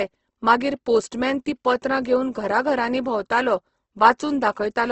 मागीर पोस्टमॅन तीं पत्रां घेवन घरां घरांनी भोंवतालो वाचून दाखयतालो